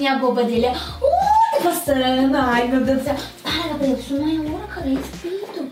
boba dele, é, uh, tá passando, ai, meu Deus do céu. Para, Gabriel, isso não é ouro, cara, é espírito.